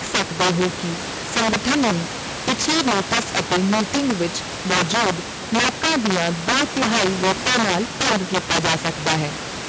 ਸਕਦੇ ਹੋ ਕਿ ਸੰਗਠਨ ਨੂੰ ਪਿਛਲੇ ਨੋਟਿਸ ਅਤੇ ਮੀਟਿੰਗ ਵਿੱਚ ਮੌਜੂਦ ਲੋਕਾਂ ਦੀਆਂ ਦੋ ਤਿਹਾਈ ਵੋਟਾਂ ਨਾਲ ਭੰਗ ਕੀਤਾ ਜਾ ਸਕਦਾ ਹੈ।